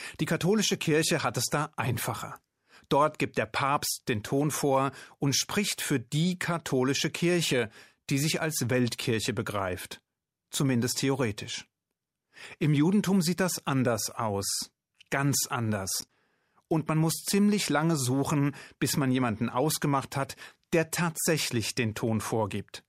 Die katholische Kirche hat es da einfacher. Dort gibt der Papst den Ton vor und spricht für die katholische Kirche, die sich als Weltkirche begreift, zumindest theoretisch. Im Judentum sieht das anders aus, ganz anders, und man muss ziemlich lange suchen, bis man jemanden ausgemacht hat, der tatsächlich den Ton vorgibt.